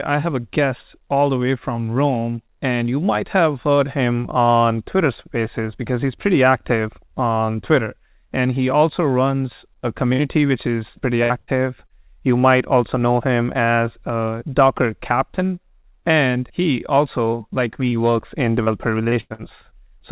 I have a guest all the way from Rome, and you might have heard him on Twitter spaces because he's pretty active on Twitter. And he also runs a community which is pretty active. You might also know him as a Docker captain. And he also, like me, works in developer relations. So